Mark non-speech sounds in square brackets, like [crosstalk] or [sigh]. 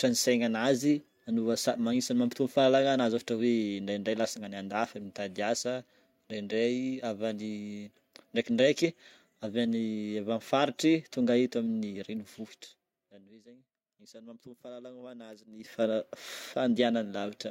saignanazy, no asa- agnisany mampitombo fahalalagna azo ohatra hoe ndraindray lasagna any andafy mitady asa, ndraindray avy any [hesitation] ndraikindraiky avy any [hesitation] avy amin'ny faritry tonga eto amin'ny renivohitry zany hoe zegny agnisany mampitombo fahalalagna ho anazy ny fala- fandianany lavitra